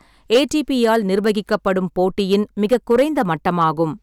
ATP ஆல் நிர்வகிக்கப்படும் போட்டியின் மிகக் குறைந்த மட்டமாகும்